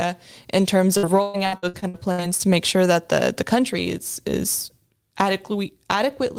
in terms of rolling out those kind of plans to make sure that the, the country is, is adequately, adequately